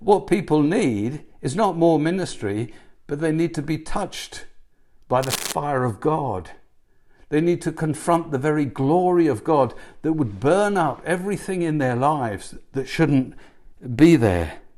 what people need is not more ministry but they need to be touched by the fire of God. They need to confront the very glory of God that would burn up everything in their lives that shouldn't be there.